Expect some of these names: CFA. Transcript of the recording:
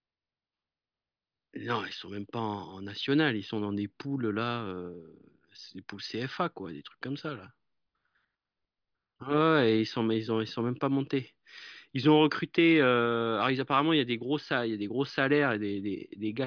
Non, ils sont même pas en, en national. Ils sont dans des poules, là, euh, c'est des poules CFA, quoi, des trucs comme ça, là. Ouais, ouais, et ils sont, mais ils ont, ils sont même pas montés. Ils ont recruté. euh, alors, ils- apparemment, il y a des gros, sa- il y a des gros salaires et des, des, des gars